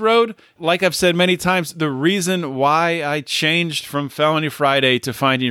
road. Like I've said many times, the reason why I changed from Felony Friday to Finding